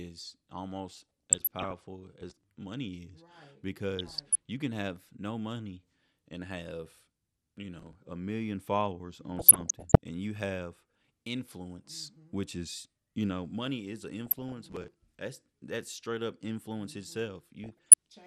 is almost as powerful as money is right, because right. you can have no money and have, you know, a million followers mm-hmm. on something and you have influence, mm-hmm. which is, you know, money is an influence, mm-hmm. but that's that's straight up influence mm-hmm. itself. You Change